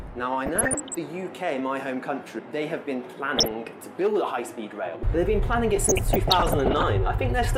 Now I know the UK, my home country, they have been planning to build a high-speed rail. They've been planning it since 2009. I think they're still